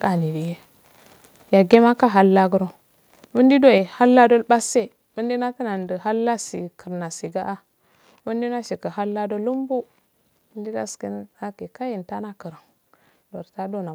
tagani dige yagi mukal laguro mundu doe hallado ulpase wunde nakanadi hallasi kuena asi ga wanno nasiga hallado lumbo ndida ski naki tana kuron lorta tonamus